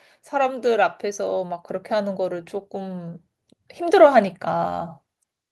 사람들 앞에서 막 그렇게 하는 거를 조금 힘들어 하니까.